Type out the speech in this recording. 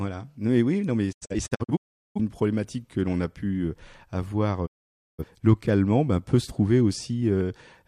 Voilà. oui, non, mais ça, et ça reboucle. Et une problématique que l'on a pu euh, avoir localement ben, peut se trouver aussi